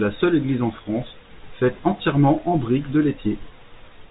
la seule église en France faite entièrement en brique de laitier.